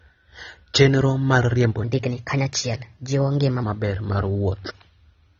Chenro mar riembo ndigni kanyachiel jiwo ngima maber mar wuoth.